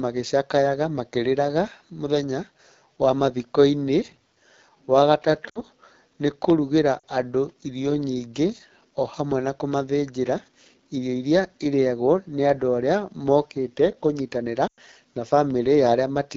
magĩcakayaga makĩrĩraga mũthenya wa mathiko-inĩ, wa gatatũ nĩkũrugĩra andũ irio nyingĩ o hamwe na kũmathĩnjĩra, irio irĩa irĩyagwo nĩ andũ arĩa mokĩte kũnyitanĩra na bamĩrĩ ya arĩa